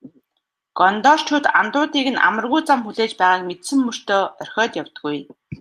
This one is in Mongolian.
Гондорчууд андуудыг нь амаргүй зам хүлээж байгааг мэдсэн мөртөө орхиод явдаггүй.